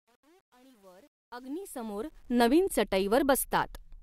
वधू आणि वर अग्नीसमोर नवीन चटईवर बसतात.